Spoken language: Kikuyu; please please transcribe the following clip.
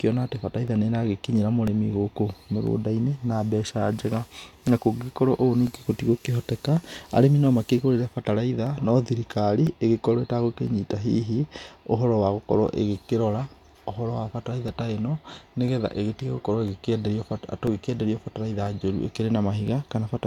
ĩgĩkĩona atĩ bataraitha nĩ ĩragĩkinyĩra murĩmi gũkũ mĩgũnda-inĩ na mbeca njega. Na kũngĩkorwo ũũ ningĩ gũtigũkĩhotekeka, arĩmi no makĩĩgurĩre bataraitha, no thirikari ĩgĩkorwo ĩtagũkĩnyita hihi ũhoro hihi wa gũgĩkorwo ĩgĩkĩrora ũhoro wa bataraitha ta ĩno nĩgetha ĩgĩtige gũkoragwo ĩgĩkĩenderio tũgĩkĩenderio bataraitha njũru ĩkĩrĩ na mahiga kana